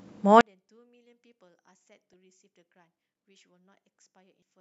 more than two million people are set to receive the grant which will not expire in first